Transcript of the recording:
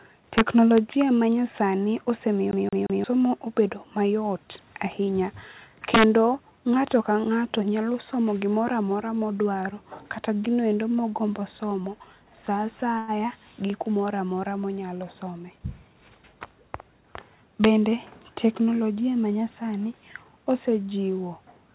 Teknologia ma nyasani osemiyo somo obedo mayot ahinya. Kendo ng'ato ka ng'ato nyalosomo gimoro amora modwaro kata gini endo mogombo somo sa asaya gi kumoroamora monyalo some. Bende teknologia ma nyasani osejiwp